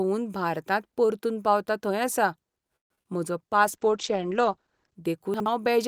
भोंवून भारतांत परतून पावता थंय आसा, म्हजो पासपोर्ट शेणलो देखून हांव बेजार